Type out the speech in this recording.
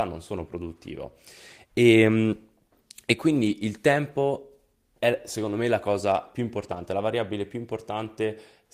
non sono produttivo. E, ehm, e quindi il tempo è secondo me la cosa più importante, la variabile più importante